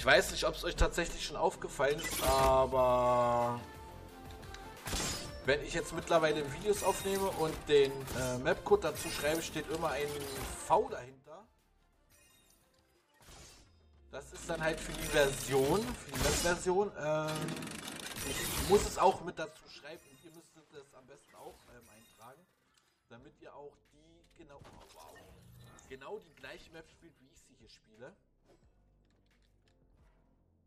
Ich weiß nicht, ob es euch tatsächlich schon aufgefallen ist, aber wenn ich jetzt mittlerweile Videos aufnehme und den äh, Mapcode dazu schreibe, steht immer ein V dahinter. Das ist dann halt für die Version, für die Web-Version. Ähm, ich muss es auch mit dazu schreiben und ihr müsstet das am besten auch ähm, eintragen, damit ihr auch die genau, oh, wow, genau die gleiche Map spielt, wie ich sie hier spiele.